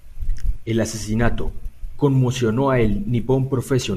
El asesinato conmocionó a el Nippon Professional